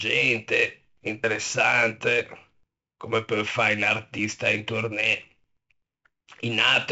gente, interesante, comme peu fâ un artista in tournée, un atro